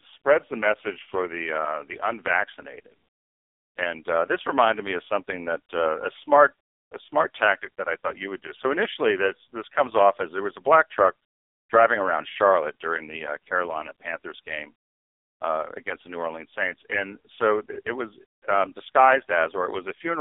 spreads the message for the uh, the unvaccinated, and uh, this reminded me of something that uh, a smart a smart tactic that I thought you would do. So initially, this this comes off as there was a black truck driving around Charlotte during the uh, Carolina Panthers game against the New Orleans Saints, and so it was um, disguised as, or it was a funeral